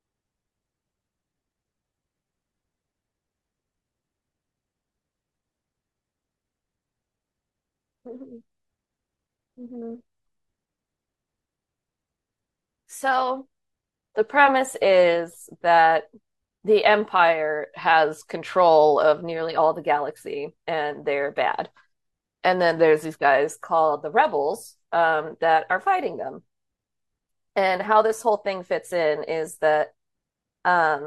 Mhm. Mhm. So the premise is that the Empire has control of nearly all the galaxy, and they're bad. And then there's these guys called the rebels um, that are fighting them. And how this whole thing fits in is that um,